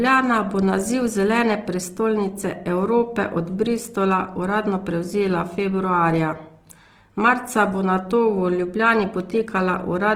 Ljubljana bo naziv Zelene prestolnice Evrope od Bristola uradno prevzela februarja, marca bo nato v Ljubljani potekala